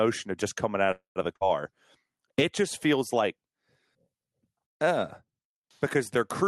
emotion of just coming out of the car it just feels like, uh, because their crew